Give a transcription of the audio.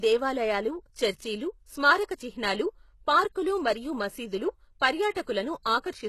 దేవాలయాలు, చర్చిలు, స్మారక చిహ్నాలు, పార్కులు మరియు మసీదులు పర్యాటకులను